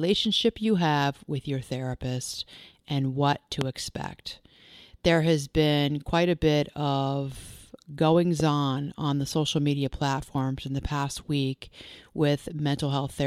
relationship you have with your therapist and what to expect. There has been quite a bit of goings on on the social media platforms in the past week with mental health